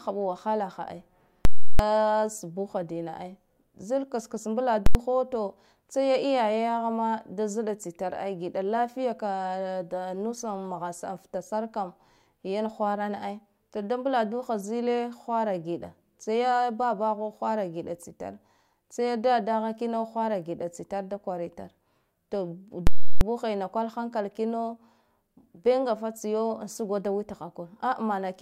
haɓa wahala ai, da subuha dina ai zar ksks mbladuha to tsa ya iyaye ya ma da ziɗa tsitar ai, giɗa lafiya kadanusa mhasar ftasar kam yan hwaran ai to da mbladuha zile hwara giɗa tsa ya babaho hwara giɗa tsitare tsa ya dada ha kino hwara giɗa tsi tar da kwara itar to da subuha ina kwal hankal ino benga fa tsiyo an sigo da witha ko aa maneke